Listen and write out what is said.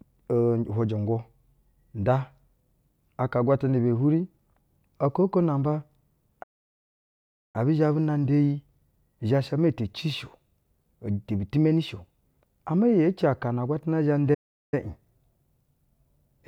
aa hwujɛ ungwu nda. Aka agwatana ibɛ hwuri. Aka oko namba ɛbi zhɛ bun da iyi, i zha sha ma ite ci shi o i ite bi timeni shi o. Ama yee ci aka na. Agwatana zhɛ nda iƞ, i